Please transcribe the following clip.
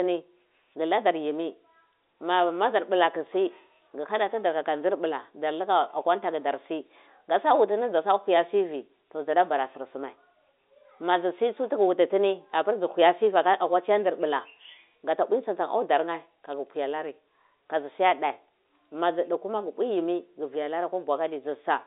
tini ghu ladar yimi ma mada bulati kisi ghu hadati tidar kaka nzir bula ghu tivi akwa ntaku ndar si gata wutini dzu huya sivi toh dzada bara sirsumai madzi situwai tigu wuti tini tu dzi huya sivi akwa tsiyu ndir bla gata bar tsatsan audar nheh kaga pwi alari ka dzi siya dheh madzu si kuma gu puyanar yimirsa